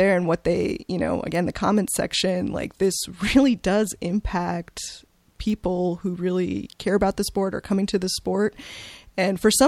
there and what they, you know, again, the comment section, like this really does impact people who really care about the sport or coming to the sport. And for some